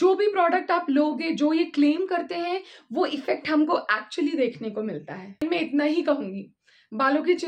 जो भी प्रोडक्ट आप लोगे जो ये क्लेम करते हैं वो इफेक्ट हमको एक्चुअली देखने को मिलता है मैं इतना ही कहूँगी बालों की